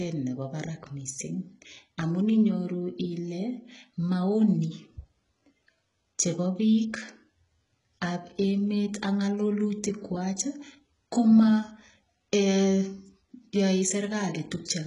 nebo barak mising, amun inyoru ilee mouni chebo biik ak ngololutikwak Komo yoe serikali tukuk